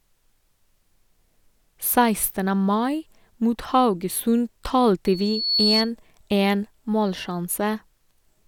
16. mai mot Haugesund talte vi 1 - én - målsjanse.